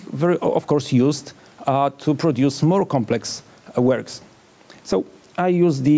very, of course, used uh, to produce more complex uh, works. So I use the